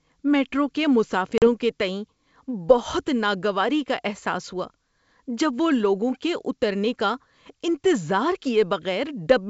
metro کے مسافروں کے تئیں بہت ناگواری کا احساس ہوا جب وہ لوگوں کے اترنے کا انتظار کیے بغیر ڈبے